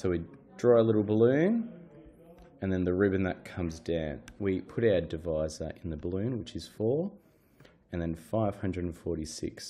So we draw a little balloon and then the ribbon that comes down. We put our divisor in the balloon, which is 4, and then 546